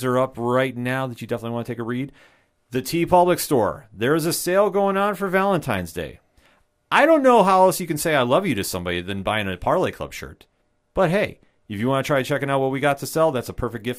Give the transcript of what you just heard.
are up right now that you definitely want to take a read. The TeePublic Store. There is a sale going on for Valentine's Day. I don't know how else you can say I love you to somebody than buying a Parlay Club shirt. But hey, if you want to try checking out what we got to sell, that's a perfect gift